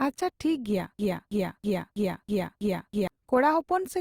ᱟᱪᱪᱷᱟ ᱴᱷᱤᱠᱜᱮᱭᱟ ᱠᱚᱲᱟ ᱦᱚᱯᱚᱱ ᱥᱮ